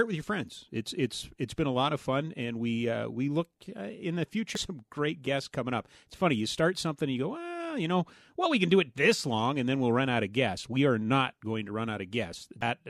it with your friends. It's it's it's been a lot of fun, and we uh, we look uh, in the future. some great guests coming up. It's funny you start something, and you go. Ah, well, you know, well, we can do it this long and then we'll run out of gas. We are not going to run out of gas. That,